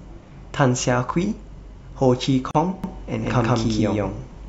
Tan Siah Kwee Ho Chee Kong and Kam Kee Yong